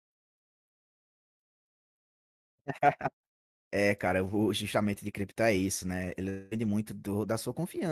É, cara, eu vou justamente de cripto é isso, né? Ele depende muito do, da sua confiança,